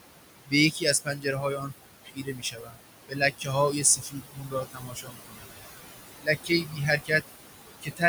به یکی از پنجرهای آن خیره میشوم و لکه های سفیدگون را تماشا میکنم لکه بی حرکت که